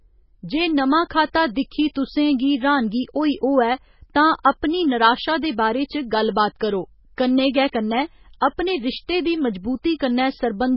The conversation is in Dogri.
जे नमां खाता दिक्खी तुसें गी र्‌हानगी होई होऐ तां अपनी नराशा दे बारे च गल्ल बात करो, कन्नै गै कन्नै अपने रिश्ते दी मजबूती कन्नै सरबंधत